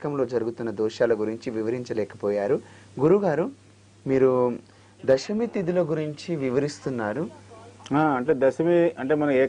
జరుగుతున్న దోషాల గురించి వివరించలేకపోయారు గురుగారు మీరు దశమి తిథుల గురించి వివరిస్తున్నారు అంటే దశమి అంటే మనం